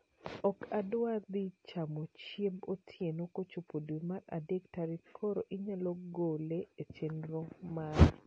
Ok adwar dhi chamo chiemb otieno kochopo dwe mar adek tarik koro inyalo gole e chenro mara